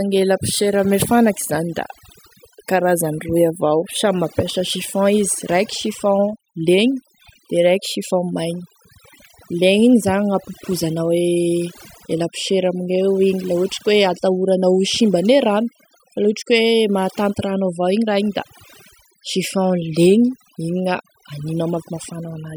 laposiera ame fanaky zany da karazany roy avao, samy mampiasa chiffon izy, raiky chiffon legny da e raiky chiffon maigny, legny igny zany hagnampopozanao e laposiera amigneo igny la ohatry ka hoe atahoranao ho simbane rano, fa la ohatry ka hoe mahatanty rano avao igny raha igny da chiffon legny igny gna aninao amafamafagao an'azy